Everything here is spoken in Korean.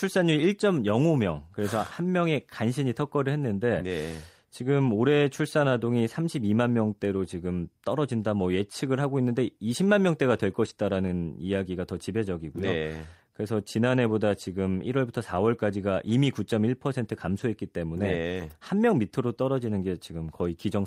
출산율 1.05명, 그래서 한명의 간신히 턱걸이 했는데 네. 지금 올해 출산 아동이 32만 명대로 지금 떨어진다 뭐 예측을 하고 있는데 20만 명대가 될 것이다라는 이야기가 더 지배적이고요. 네. 그래서 지난해보다 지금 1월부터 4월까지가 이미 9.1% 감소했기 때문에 네. 한명 밑으로 떨어지는 게 지금 거의